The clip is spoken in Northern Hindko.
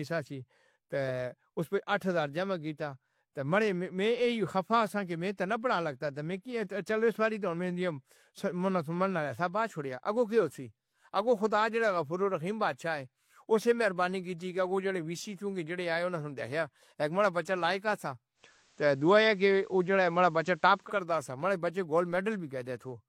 ہے اُس پے آٹھ ہزار جمع کیا تھا۔ تو مین یوں خفا ہو گیا کہ مجھے تو پڑھائی نہیں لگتا۔ میں کیا کروں؟ چلو اِس بار تو میں اُنہیں یے منا تو ماننا صحیح چھوڑو۔ اگر کوئی تھا تو خدا جو غفور رحیم اچھا ہے۔ اُسے مہربانی کی تھی کہ وو جسے وی سی۔ چونکہ جو آیا اُس نے دیکھا۔ ایک بڑا بچہ لائق تھا تو دعا ہے کہ وو جو ہے ہمارا بچہ ٹاپ کرتا تھا۔ ہمارے بچے گولڈ میڈل بھی گئے۔ اُسکو